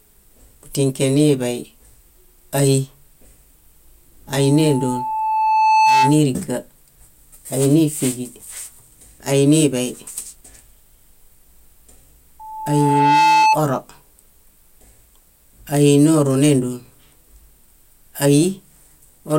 bútinken niiḃey, ái, ái néndon, ái níriga, ái nífiġi, ái niiḃey, ái ni oro, ái noro néndon, ái noro